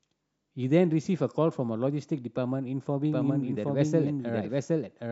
he then received a call from logistic department informing him that a vessel had arrived